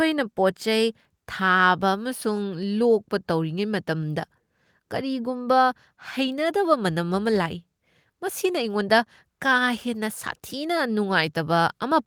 ꯄꯣꯠ ꯆꯩ ꯊꯥꯕ ꯑꯃꯁꯨꯡ ꯂꯣꯛꯄ ꯇꯧꯔꯤꯉꯩ ꯃꯇꯝꯗ ꯀꯔꯤꯒꯨꯝꯕ ꯍꯩꯅꯗꯕ ꯃꯅꯝ ꯑꯃ ꯂꯥꯛꯏ , ꯃꯁꯤꯅ ꯑꯩꯉꯣꯟꯗ ꯀꯥ ꯍꯦꯟꯅ ꯁꯥꯊꯤꯅ ꯅꯨꯡꯉꯥꯏꯇꯕ ꯑꯃ